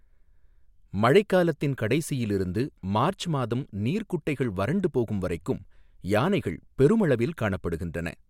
மழைக்காலத்தின் கடைசியில் இருந்து மார்ச் மாதம் நீர்குட்டைகள் வறண்டு போகும் வரைக்கும் யானைகள் பெருமளவில் காணப்படுகின்றன.